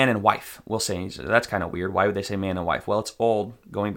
and wife. We'll say that's kind of weird. Why would they say man and wife? Well, it's old, going